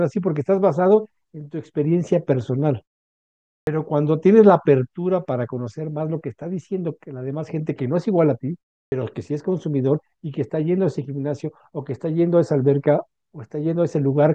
así porque estás basado en tu experiencia personal. Pero cuando tienes la apertura para conocer más lo que está diciendo que la demás gente que no es igual a ti, pero que sí es consumidor y que está yendo a ese gimnasio o que está yendo a esa alberca o está yendo a ese lugar